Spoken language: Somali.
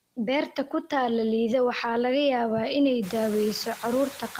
Beerka ku-tallaalidda waxaa laga yaabaa inay daaweyso carruurta